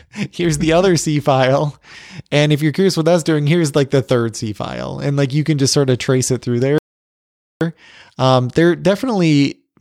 here's the other C file. And if you're curious what that's doing, here's like the third C file. And like you can just sort of trace it through there. Um, there definitely